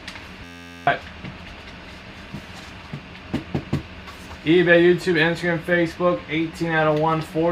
right. eBay, YouTube, Instagram, Facebook. 18 out of 140.